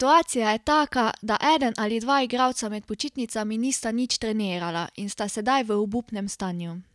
Situacija je taka, da eden ali dva igralca med počitnicami nista nič trenirala in sta sedaj v obupnem stanju.